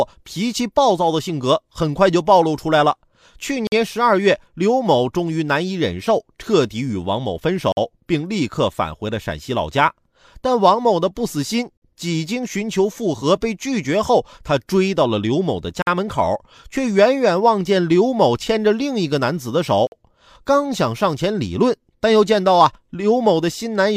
脾气暴躁的性格很快就暴露出来了。去年十二月，刘某终于难以忍受，彻底与王某分手，并立刻返回了陕西老家。但王某的不死心，几经寻求复合被拒绝后，他追到了刘某的家门口，却远远望见刘某牵着另一个男子的手，刚想上前理论，但又见到啊刘某的新男